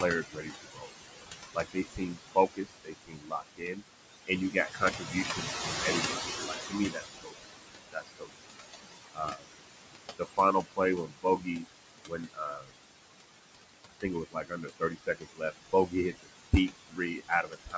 players ready to roll. Like they seem focused, they seem locked in, and you got contributions from everybody. Like to me, that's coaching. That's coaching. Um, the final play when Bogey, when um, I think it was like under 30 seconds left, Bogey hits a deep three out of a